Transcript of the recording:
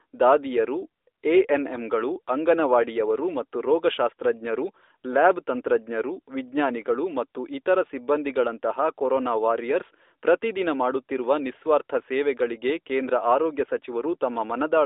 ದಾದಿಯರು, ಎಎನ್ಎಂಗಳು, ಅಂಗನವಾಡಿಯವರು ಮತ್ತು ರೋಗಶಾಸ್ತ್ರಜ್ಞರು, ಲ್ಯಾಬ್ ತಂತ್ರಜ್ಞರು, ವಿಜ್ಞಾನಿಗಳು ಮತ್ತು ಇತರ ಸಿಬ್ಬಂದಿಗಳಂತಹ ಕೊರೊನಾ ವಾರಿಯರ್ಸ್ ಪ್ರತಿದಿನ ಮಾಡುತ್ತಿರುವ ನಿಸ್ವಾರ್ಥ ಸೇವೆಗಳಿಗೆ ಕೇಂದ್ರ ಆರೋಗ್ಯ ಸಚಿವರು ತಮ್ಮ ಮನದಾಳದ